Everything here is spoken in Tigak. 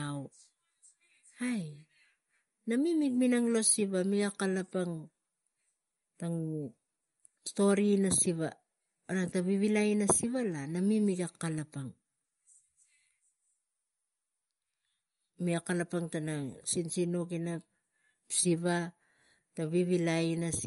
au gi nak mik mi minang lo siva mik kalapang pana stori ina siva, tang vivilai ina siva e na mi miga kalapang, miga kalapang tana sinuk ina siva, ta vivilai ina